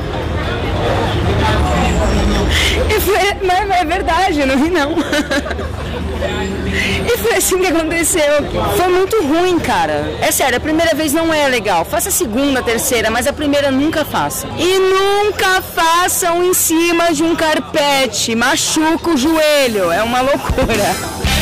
E foi, mas é verdade, não ri não. E foi assim que aconteceu. Foi muito ruim, cara. É sério, a primeira vez não é legal. Faça a segunda, a terceira, mas a primeira nunca faça. E nunca façam em cima de um carpete. Machuca o joelho. É uma loucura.